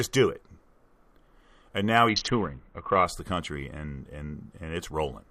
Just do it." And now he's touring across the country, and and and it's rolling.